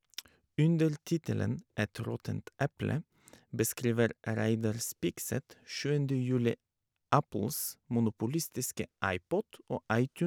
Under tittelen «Et råttent eple» beskriver Reidar Spigseth 7. juli Apples monopolistiske iPod- og